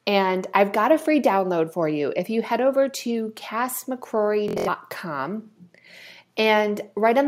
And I've got a free download for you. If you head over to cassmccrory.com and right on